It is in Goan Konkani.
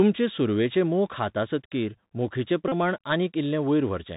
तुमचें सुरवेची मोख हातासतकीर, मोखीचें प्रमाण आनीक इल्लें वयर व्हरचें.